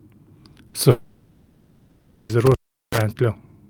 z pentljo.